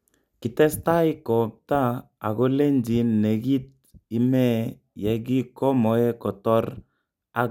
Kitestai koogta, agolenjin negit imee yegikomoe kotor ag